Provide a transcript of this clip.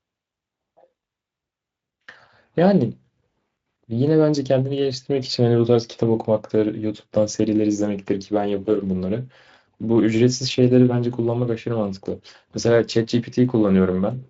Yani yine bence kendini geliştirmek için hani bu tarz kitap okumaktır, YouTube'dan seriler izlemektir ki ben yapıyorum bunları. Bu ücretsiz şeyleri bence kullanmak aşırı mantıklı. Mesela ChatGPT'yi kullanıyorum ben.